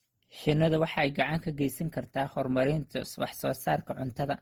Shinnidu waxay gacan ka geysan kartaa horumarinta wax soo saarka cuntada.